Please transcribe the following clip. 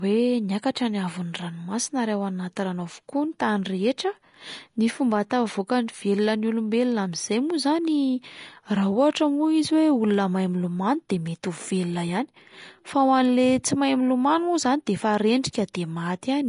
hoe niakatra ny haavon'ny ranomasina ary ao anaty rano avokoa ny tany rehetra, ny fomba hahatafavoaka n- velona ny olombelona amin'izay moa izany, raha ohatra moa izy hoe olona mahay milomano de mety ho velona ihany fa ho an'ilay tsy mahay milomano moa izany de efa rendrika de maty any